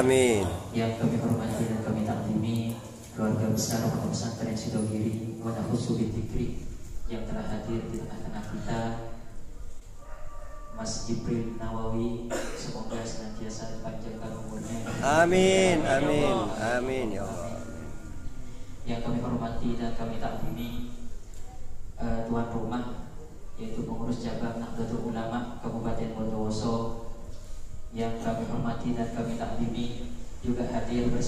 amin yang kami hormati dan kami takdimi keluarga besar Pondok Pesantren Sidogiri wa khusus bitikri yang telah hadir di tengah-tengah kita Mas Jibril Nawawi semoga senantiasa dipanjangkan umurnya. Amin, ya amin, amin ya Allah. Yang kami hormati dan kami takdimi uh, eh, tuan rumah yaitu pengurus cabang Nahdlatul Ulama Kabupaten Bondowoso yang kami hormati dan kami takdimi juga hadir